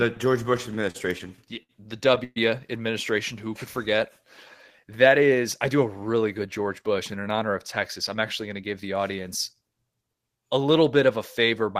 the George Bush administration, the W administration, who could forget? That is, I do a really good George Bush, and in honor of Texas, I'm actually going to give the audience a little bit of a favor by